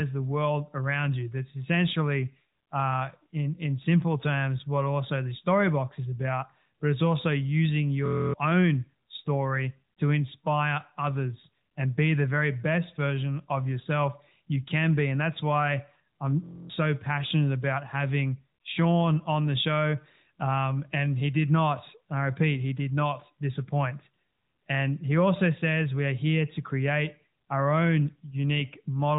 the world around you. That's essentially, uh, in, in simple terms, what also the story box is about, but it's also using your own story to inspire others and be the very best version of yourself you can be. And that's why I'm, so passionate about having Shawn on the show. Um, and he did not, I repeat, he did not disappoint. And he also says we are here to create our own unique model